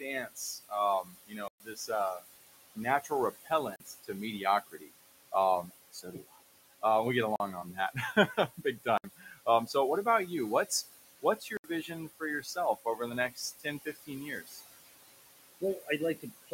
stance, um, you know, this uh natural repellent to mediocrity. Um, so do I. Uh, we get along on that big time. Um, so what about you? What's what's your vision for yourself over the next 10, 15 years? Well, I'd like to play